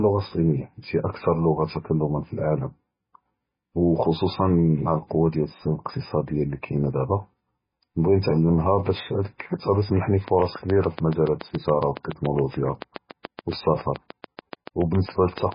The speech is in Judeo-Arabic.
אללוע’ה אציניִיה، חית היא אכתר לוע’ה תכַלֲמא פלעאלם، ו ח’צוצא מעא אלקוה דיאל אצין אלאקצטאדיה לי כאין דאבא، באגי נתעלמהא באש הכא כתקדֶר תמנחני פרצ כבירא פמג’אלאת אלתיג’ארה ו אלתוכלונוג’יא ו אלספר، ו באלניסבה לתקאפה